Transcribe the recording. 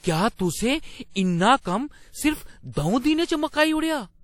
क्या तुसें इन्ना कम्म सिर्फ द'ऊं दिनें च मकाई ओड़ेआ ?